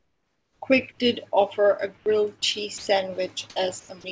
Quick did offer a grilled cheese sandwich as a